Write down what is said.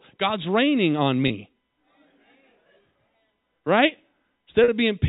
God's raining on me. Right? Instead of being